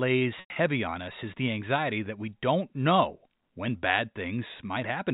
lays heavy on us is the anxiety that we don't know when bad things might happen